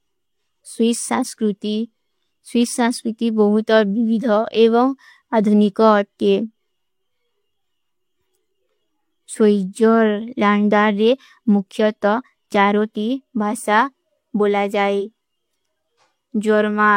ସ୍ଵୀଶ ସଂସ୍କୃତି ସ୍ଵୀଶ ସଂସ୍କୃତି ବହୁତ ବିଭୀଧା ଏବଂ ଅଧୁନିକା ହୋତେ। ସ୍ଵଈଜର, ଲାଂଡାର ରେ ମୁଖ୍ଯତ ଚାରୋତୀ ବାସା ବୋଲା ଜାଈ। ଜର୍ମାନ,